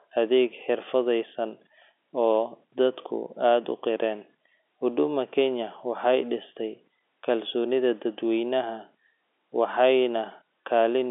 adeg xirfadeysan oo dadku aad uqireen, huduma kenya waxay distay kalsonida dad weynaxa , wxayna kaliin